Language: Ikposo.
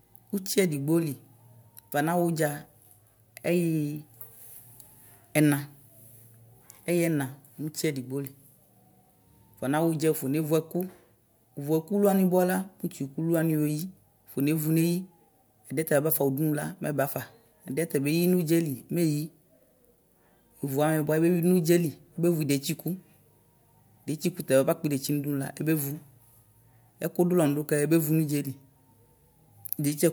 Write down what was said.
Ʋtsi edigboli nafɔ naxa ʋdza ɛyi ɛna ɛyi ɛna nʋ utsi edigboli ʋfɔnaxa ʋdza ʋfɔ nevʋ ɛkʋ ʋvʋ ɛkʋlʋ wani bʋala utsiyɔ ʋkʋlʋ wani ʋyi ʋfɔ nevʋ neyi ɛdiɛta ɛbafa ʋdʋnʋ la ʋɛbafa ɛdiɛta ɛbɛyi nʋ ʋdzɛli mɛ eyi, ʋvʋ anɛ bʋa ʋvi dʋ udzaɛli idetsikula